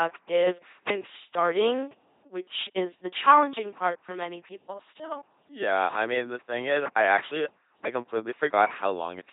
productive and starting which is the challenging part for many people still yeah i mean the thing is i actually i completely forgot how long it